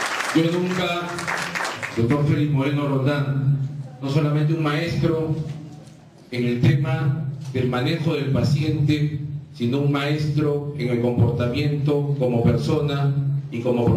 Yo nunca, doctor Félix Moreno Roldán, no solamente un maestro, en el tema del manejo del paciente, sino un maestro en el comportamiento como persona y como